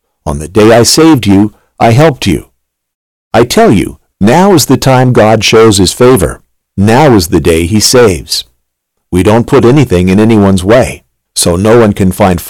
On the day I saved you, I helped you. I tell you, now is the time God shows his favor. Now is the day he saves. We don't put anything in anyone's way, so no one can find